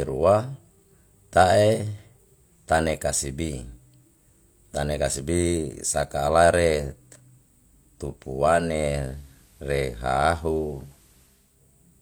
rua tae tane kasibi tane kasibi sakalare tupuane rehahu